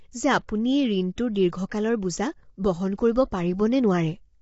যে আপুনি এই ঋণটোৰ দীৰ্ঘকালৰ বোজা বহন কৰিব পাৰিব নে নোৱাৰে।